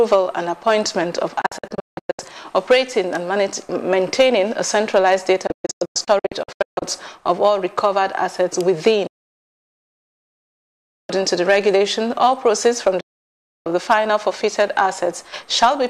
approval and appointment of asset managers, operating and maintaining a centralized database for the storage of records of all recovered assets within According to the regulation, all proceeds from the of the final forfeited assets shall be